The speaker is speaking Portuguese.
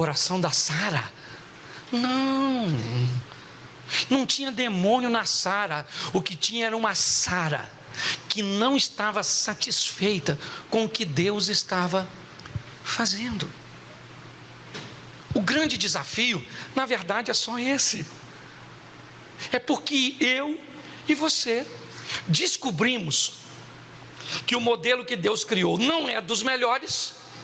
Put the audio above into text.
coração da Sara? Não. Não tinha demônio na Sara. O que tinha era uma Sara que não estava satisfeita com o que Deus estava fazendo. O grande desafio, na verdade, é só esse. É porque eu e você descobrimos que o modelo que Deus criou não é dos melhores,